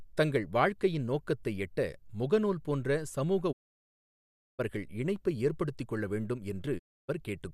தங்கள் வாழ்க்கையின் நோக்கத்தை எட்ட முகநூல் போன்ற சமூகஊடகங்களுடன் அவர்கள் இணைப்பை ஏற்படுத்திக்கொள்ளவேண்டும் என்று அவர்